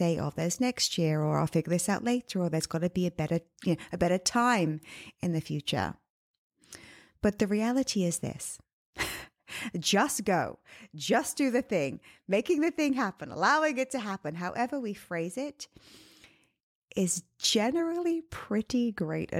say, oh, there's next year, or I'll figure this out later, or there's got to be a better, you know, a better time in the future. But the reality is this. just go. Just do the thing. Making the thing happen, allowing it to happen, however we phrase it, is generally pretty great